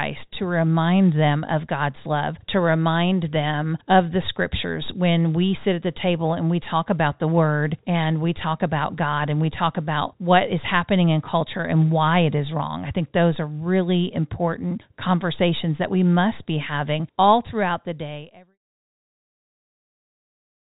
Christ, to remind them of God's love, to remind them of the scriptures when we sit at the table and we talk about the word and we talk about God and we talk about what is happening in culture and why it is wrong. I think those are really important conversations that we must be having all throughout the day, everywhere we go, all the time, always